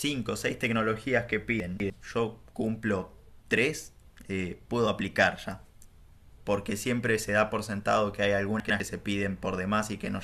5 o 6 tecnologías que piden yo cumplo 3, puedo aplicar ya. Porque siempre se da por sentado que hay algunas que se piden por demás y que no